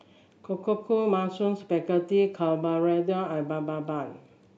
Korokke Mushroom Spaghetti Carbonara and Bibimbap